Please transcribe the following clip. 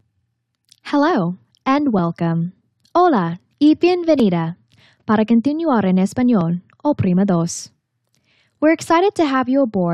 Hello and welcome. Hola y bienvenida. Para continuar en español, prima dos. We're excited to have you aboard